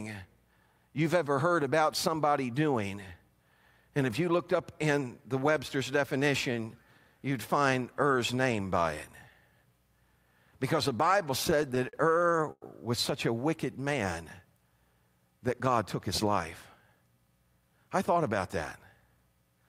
you've ever heard about somebody doing. And if you looked up in the Webster's definition, you'd find Er's name by it. Because the Bible said that Ur er was such a wicked man that God took his life. I thought about that.